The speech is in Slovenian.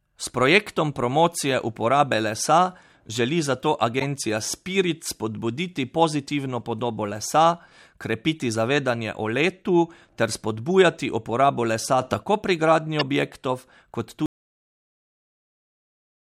S projektom promocije uporabe lesa želi zato agencija Spirit spodbuditi pozitivno podobo lesa, krepiti zavedanje o letu ter spodbujati uporabo lesa tako pri gradnji objektov kot